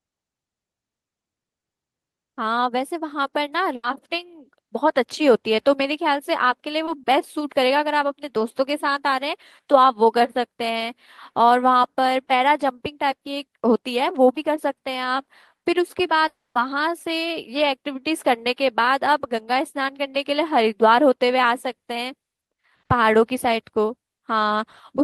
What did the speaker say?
हाँ वैसे वहां पर ना राफ्टिंग बहुत अच्छी होती है तो मेरे ख्याल से आपके लिए वो बेस्ट सूट करेगा अगर आप अपने दोस्तों के साथ आ रहे हैं तो आप वो कर सकते हैं और वहां पर पैरा जंपिंग टाइप की एक होती है वो भी कर सकते हैं आप फिर उसके बाद वहां से ये एक्टिविटीज करने के बाद आप गंगा स्नान करने के लिए हरिद्वार होते हुए आ सकते हैं पहाड़ों की साइड को हाँ